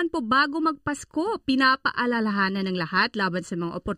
po bago magpasko, pinapaalalahanan ng lahat laban sa mga